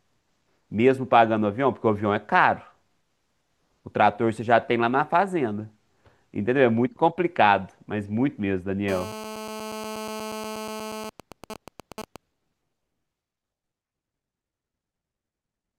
Mesmo pagando o avião? Porque o avião é caro. O trator você já tem lá na fazenda. Entendeu? É muito complicado, mas muito mesmo, Daniel.